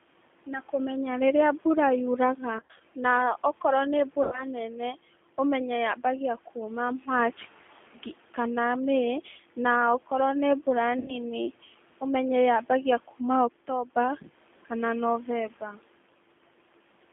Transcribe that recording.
Na kũmenya rĩrĩa mbura yuraga, na akorwo nĩ mbura nene ũmenye yambagia kuma March, kana May , na akorwo nĩ mbura nini ũmenye yambagia kuma October, kana November.